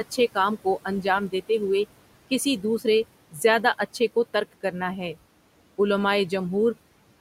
اچھے کام کو انجام دیتے ہوئے کسی دوسرے زیادہ اچھے کو ترک کرنا ہے علمائے جمہور